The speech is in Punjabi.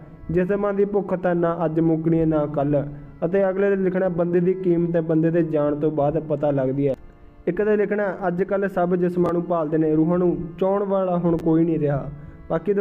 ਜਿਸਮਾਂ ਦੀ ਭੁੱਖ ਤਾਂ ਨਾ ਅੱਜ ਮੁੱਕਣੀ ਨਾ ਕੱਲ ਅਤੇ ਅਗਲੇ ਦੇ ਲਿਖਣਾ ਬੰਦੇ ਦੀ ਕੀਮਤ ਬੰਦੇ ਦੇ ਜਾਣ ਤੋਂ ਬਾਅਦ ਪਤਾ ਲੱਗਦੀ ਹੈ ਇੱਕ ਦੇ ਲਿਖਣਾ ਅੱਜ ਕੱਲ ਸਭ ਜਿਸਮਾਂ ਨੂੰ ਭਾਲਦੇ ਨੇ ਰੂਹਾਂ ਨੂੰ ਚਾਉਣ ਵਾਲਾ ਹੁਣ ਕੋਈ ਨਹੀਂ ਰਿਹਾ ਬਾਕੀ